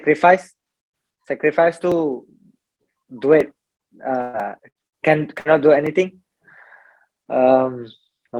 sacrifice. Sacrifice tu duit. Uh, can, cannot do anything. Um,